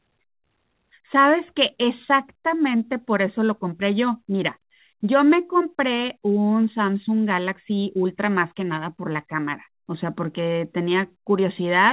Sabes que exactamente por eso lo compré yo. Mira, yo me compré un Samsung Galaxy Ultra más que nada por la cámara. O sea, porque tenía curiosidad